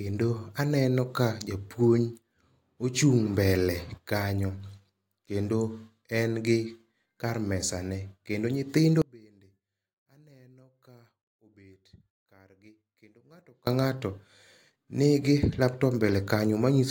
Kendo aneno ka japuonj ochung' mbele kanyo. Kendo en gi kar mesa ne. Kendo nyithindo bende aneno ka obet kar gi kendo ng'ato ka kang'ato ni gi laptop mbele kanyo manyiso